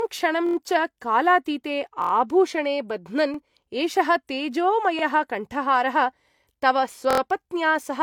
क्षणं च कालातीते आभूषणे बध्नन् एषः तेजोमयः कण्ठहारः तव स्वपत्न्या सह